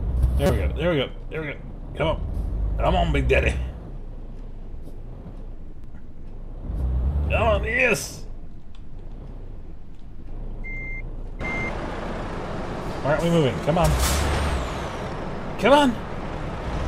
There we go. There we go. There we go. Come on. Come on, Big Daddy. Come on. Yes! Why aren't we moving? Come on. Come on!